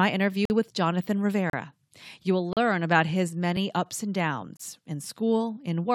my interview with Jonathan Rivera. You will learn about his many ups and downs in school, in